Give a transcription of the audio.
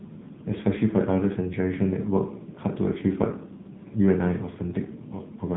especially for the elders and the generation that worked hard to achieve what you and I often take for